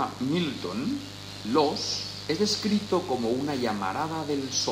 "Milton", Los es descrito como una llamarada del Sol.